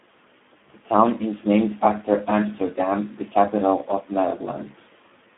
The town is named after Amsterdam, the capital of the Netherlands.